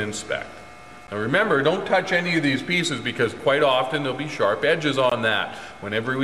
inspect. Now remember, don't touch any of these pieces because quite often there'll be sharp edges on that. Whenever we